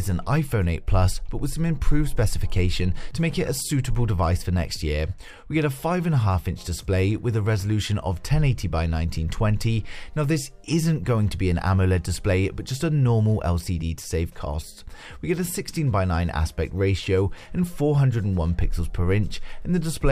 an iPhone 8 Plus, but with some improved specification to make it a suitable device for next year. We get a 5.5 inch display with a resolution of 1080 by 1920. Now this isn't going to be an AMOLED display, but just a normal LCD to save costs. We get a 16 by 9 aspect ratio and 401 pixels per inch, and the display